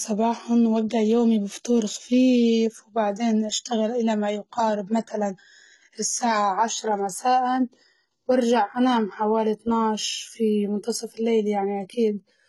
صباحاً وأبدأ يومي بفطور خفيف وبعدين أشتغل إلى ما يقارب متلاً الساعة عشرة مساءً، وأرجع أنام حوالي اثنا عشر في منتصف الليل يعني أكيد،